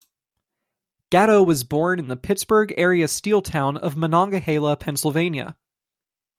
Gatto was born in the Pittsburgh-area steel town of Monongahela, Pennsylvania.